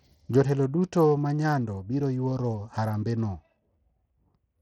Jotelo duto ma nyando biro yuoro harambe no